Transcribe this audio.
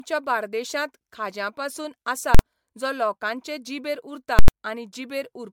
बार्देशांत खाज्यां म्हणून आसा जो लोकांचे जिबेर उरता आनी जिबेर उरपा